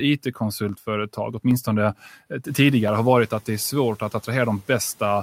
it-konsultföretag, åtminstone eh, tidigare, har varit att det är svårt att attrahera de bästa